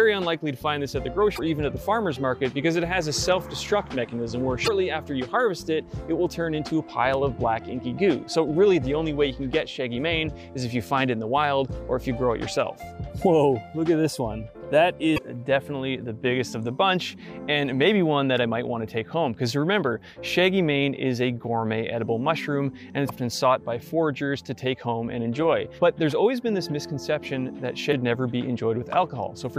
unlikely to find this at the grocery even at the farmer's market because it has a self-destruct mechanism where shortly after you harvest it, it will turn into a pile of black inky goo. So really the only way you can get shaggy mane is if you find it in the wild or if you grow it yourself. Whoa, look at this one. That is definitely the biggest of the bunch and maybe one that I might want to take home because remember, shaggy mane is a gourmet edible mushroom and it's often sought by foragers to take home and enjoy. But there's always been this misconception that shaggy should never be enjoyed with alcohol. So for